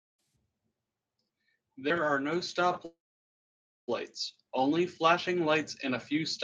There are no stop lights, only flashing lights and a few stop